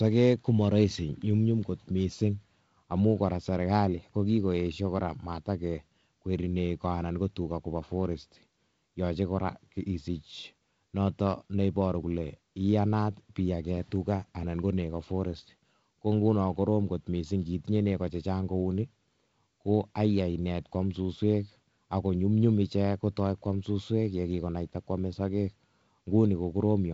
sogeek komoroisi, manyumnyum kot missing amun serkalii kokiyesho negoo anan ko tugaa kobaa forest . Yoche kora isich ile iyaanat isich yomchinet neiboruu kole chamdayaat iyaagen tugaa anan ko tugaa osnet. Ingunook ko koroom kot missing inditinye negoo chechang kounii, koyaanat koam suswek ak nyumnyum ichek koam suswek yekikonaitai kwome sogeek I nguni ko koroom